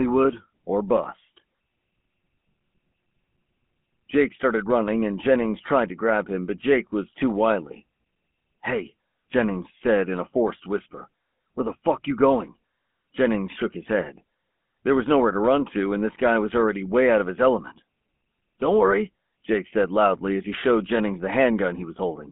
Hollywood or Bust. Jake started running, and Jennings tried to grab him, but Jake was too wily. Hey, Jennings said in a forced whisper, where the fuck you going? Jennings shook his head. There was nowhere to run to, and this guy was already way out of his element. Don't worry, Jake said loudly as he showed Jennings the handgun he was holding.